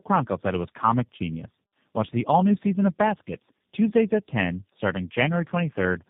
Chronicle said it was comic genius. Watch the all-new season of Baskets, Tuesdays at 10, starting January 23rd